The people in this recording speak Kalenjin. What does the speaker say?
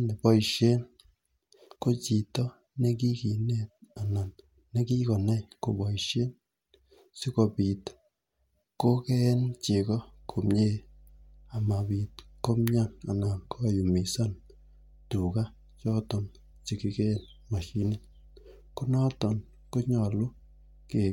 neblishen ko chito nekikinet anan nekikonai koboishen sikopit kokeen chego komie amobit komian anan koyumisan tugaa choto chekiken moshinit ko noton komyolu